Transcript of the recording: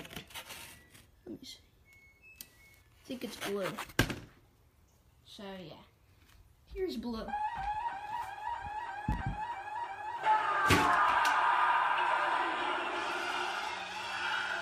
let me see. I think it's blue. So yeah, here's blue.